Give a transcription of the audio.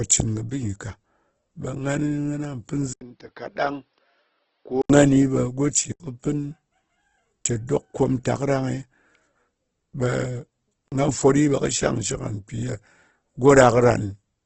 cɨn kɨ bɨ nyɨ ka. Ɓe ngan ngana pɨn nzin tè kaɗang ko ngani, ɓe go ce kɨ pɨn te dok komtak rang-e, ɓe nga fwot ɗi, ɓe kɨ shangshɨk ngan, mpì ye go ɗa karan